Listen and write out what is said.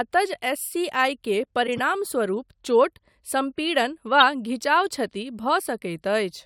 SCI. के परिणामस्वरूप चोट, सम्पीड़न वा घिचाओ क्षति भऽ सकैत अछि।